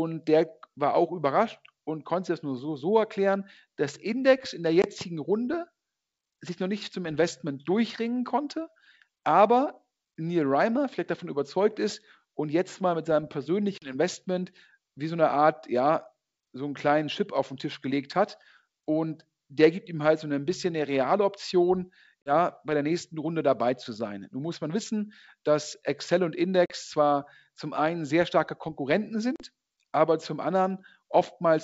und der war auch überrascht und konnte das nur so, so erklären, dass Index in der jetzigen Runde sich noch nicht zum Investment durchringen konnte, aber Neil Reimer vielleicht davon überzeugt ist und jetzt mal mit seinem persönlichen Investment wie so eine Art, ja, so einen kleinen Chip auf den Tisch gelegt hat. Und der gibt ihm halt so ein bisschen eine reale Option, ja, bei der nächsten Runde dabei zu sein. Nun muss man wissen, dass Excel und Index zwar zum einen sehr starke Konkurrenten sind, aber zum anderen oftmals